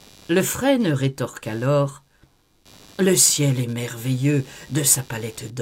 Le frêne rétorque alors Le ciel est merveilleux, de sa palette